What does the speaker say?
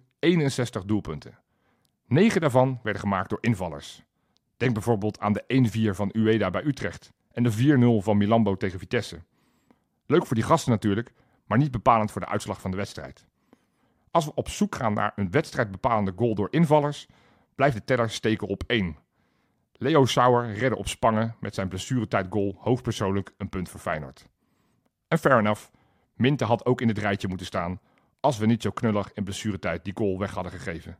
61 doelpunten. 9 daarvan werden gemaakt door invallers. Denk bijvoorbeeld aan de 1-4 van Ueda bij Utrecht en de 4-0 van Milambo tegen Vitesse. Leuk voor die gasten natuurlijk, maar niet bepalend voor de uitslag van de wedstrijd. Als we op zoek gaan naar een wedstrijdbepalende goal door invallers, blijft de teller steken op 1. Leo Sauer redde op Spangen met zijn blessuretijd goal hoogpersoonlijk een punt voor Feyenoord. En fair enough, Minte had ook in het rijtje moeten staan, als we niet zo knullig in blessuretijd die goal weg hadden gegeven